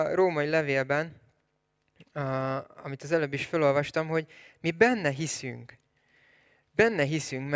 a római levélben, a, amit az előbb is felolvastam, hogy mi benne hiszünk. Benne hiszünk,